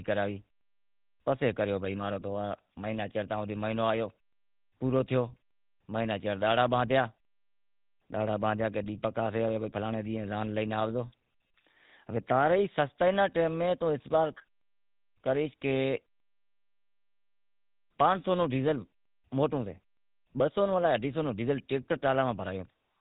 کراوی تو ماں رو مہینو آیو پورو تھیو، مہینو چھیڑے دہاڑا باندہا کہ فلانڑے دینہں زان لے آوسو، تاں ری سستائی رے ٹیم ماں توں اعتبار کریس کہ پانس رو ڈیزل موٹو سے، بئے سو رو ڈیزل ٹریکٹر ٹرالے ماں بھرایو۔